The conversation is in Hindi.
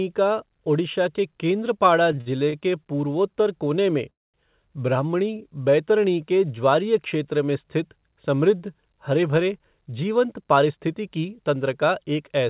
ओडिशा के केंद्रपाड़ा जिले के पूर्वोत्तर कोने में ब्राह्मणी बैतरणी के ज्वारीय क्षेत्र में स्थित समृद्ध, हरे भरे, जीवंत पारिस्थितिकी तंत्र का एक